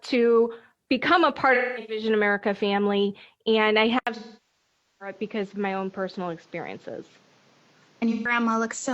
to become a part of the Envision America family. And I have it because of my own personal experiences. And grandma looks so